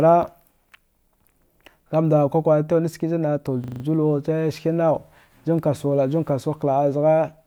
kwara kanda kwakwara to naski zanna. a junkasuwagh kla. a zghe